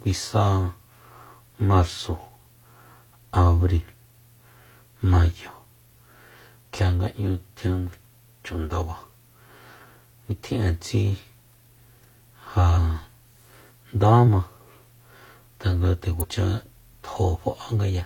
kui sa marso abri mayo kjia nga 'ñu tjian chundaba nitjin'e tsi ja ndama tanga nde kuacha tjo fa'angaya